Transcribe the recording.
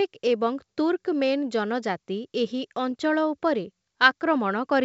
ଏବଂ ତୁର୍କମେନ୍ ଜନଜାତି, ଏହି ଅଞ୍ଚଳ ଉପରେ ଆକ୍ରମଣ